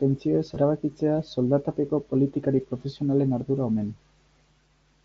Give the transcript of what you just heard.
pentsioez erabakitzea soldatapeko politikari profesionalen ardura omen.